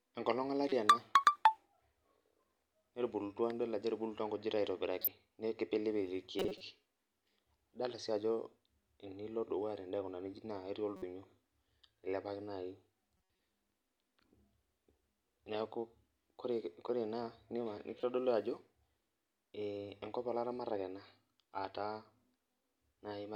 Enkolong olari ena nidol ajo etubukutua ingujit aitobiraki neekipilipil ilkiek Idolita sii ajo tenilo dukuya tende aikunari inchi naa etii oldonyo ailepaki naai niaku kore naa kitodolu ajo engop olaramatak ena aa taa